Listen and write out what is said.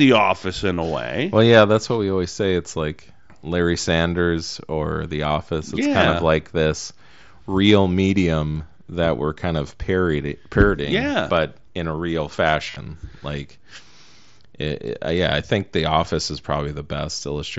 The Office in a way. Well, yeah, that's what we always say. It's like Larry Sanders or The Office. It's yeah. kind of like this real medium that we're kind of parody- parodying, yeah. but in a real fashion. Like it, it, uh, yeah, I think The Office is probably the best illustration